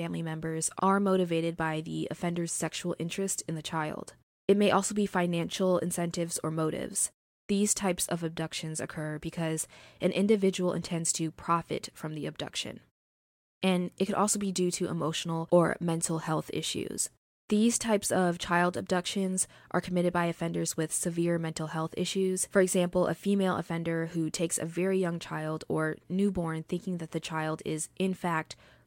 family members are motivated by the offender's sexual interest in the child. It may also be financial incentives or motives. These types of abductions occur because an individual intends to profit from the abduction. And it could also be due to emotional or mental health issues. These types of child abductions are committed by offenders with severe mental health issues. For example, a female offender who takes a very young child or newborn thinking that the child is, in fact,